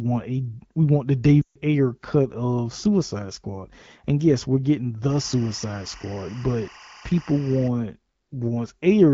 want a we want the David Ayer cut of Suicide Squad. And yes, we're getting the Suicide Squad, but people want wants Ayer's